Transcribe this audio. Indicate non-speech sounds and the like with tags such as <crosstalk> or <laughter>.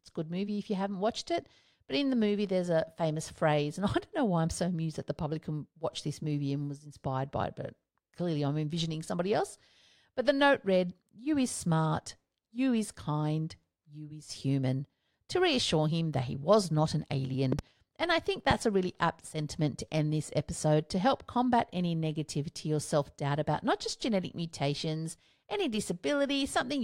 a good movie if you haven't watched it. But in the movie, there's a famous phrase, and <laughs> I don't know why I'm so amused that the publican watch this movie and was inspired by it, but clearly I'm envisioning somebody else. But the note read, You is smart, you is kind, you is human, to reassure him that he was not an alien. And I think that's a really apt sentiment to end this episode to help combat any negativity or self doubt about not just genetic mutations, any disability, something